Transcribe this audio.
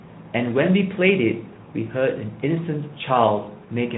and when we played it we heard an innocent child make an